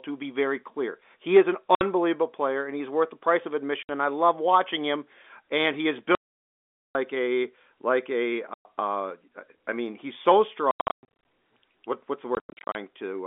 to be very clear. He is an unbelievable player and he's worth the price of admission. And I love watching him. And he is built like a, like a, uh, uh, I mean, he's so strong. What, what's the word I'm trying to